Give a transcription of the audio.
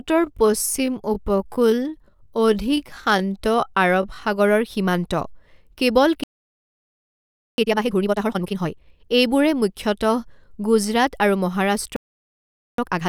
পশ্চিম উপকূল, অধিক শান্ত আৰৱ সাগৰৰ সীমান্ত, কেৱল কেতিয়াবাহে ঘূৰ্ণিবতাহৰ সন্মুখীন হয়; এইবোৰে মুখ্যতঃ গুজৰাট আৰু মহাৰাষ্ট্ৰক আঘাত কৰে, কেৰালাত কম